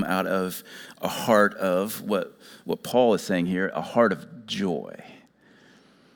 out of a heart of what, what Paul is saying here a heart of joy